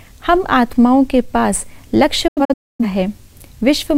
हम आत्माओं के पास लक्ष्य बहुत बड़ा है विश्व